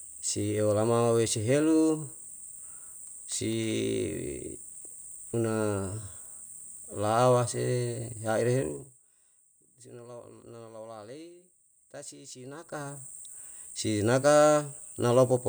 si olama oe si helu, si una lawa se, yaere heru, sinolou, nonolou lalei taesi isinaka, si inaka na lau